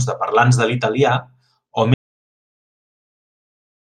de parlants de l'italià, o suec.